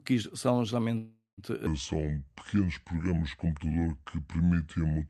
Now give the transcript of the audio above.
cookies são geralmente eh, são pequenos programas de computador que permitem uma